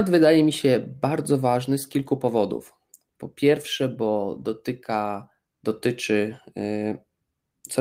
wydaje mi się bardzo ważny z kilku powodów. Po pierwsze, bo dotyka, dotyczy y, coraz